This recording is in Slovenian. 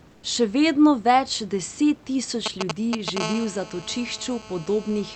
Še vedno več deset tisoč ljudi živi v zatočišču podobnih